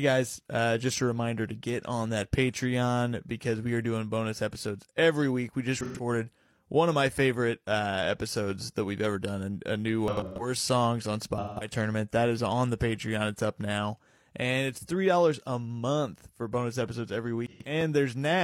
guys, uh, just a reminder to get on that Patreon because we are doing bonus episodes every week. We just recorded one of my favorite uh, episodes that we've ever done, a, a new uh, Worst Songs on Spotify tournament. That is on the Patreon. It's up now. And it's $3 a month for bonus episodes every week. And there's